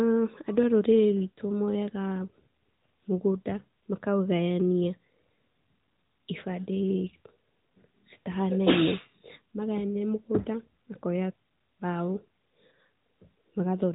Andũ a rũrĩrĩ ruitũ moyaga, mũgũnda, makaũgayania, ibandĩ citahanaine. Magayania mũgũnda makoya mbaũ, magathondeka,